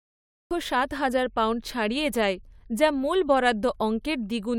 সাত হাজার পাউণ্ড ছাড়িয়ে যায়, যা মূল বরাদ্দ অঙ্কের দ্বিগুণেরও